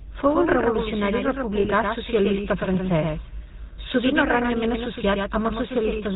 Fou un revolucionari republicà socialista francès, sovint erròniament associat amb els socialistes